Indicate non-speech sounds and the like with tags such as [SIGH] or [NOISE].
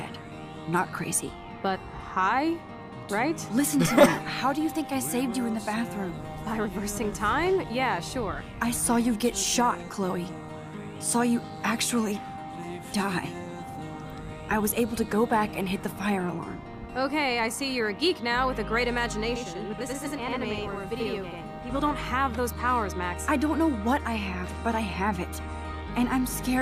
not crazy. But high, right? Listen to me. [LAUGHS] How do you think I saved you in the bathroom? By reversing time? Yeah, sure. I saw you get shot, Chloe. Saw you actually die. I was able to go back and hit the fire alarm. Okay, I see you're a geek now with a great imagination, but this isn't anime or a video game. People don't have those powers, Max. I don't know what I have, but I have it. And I'm scared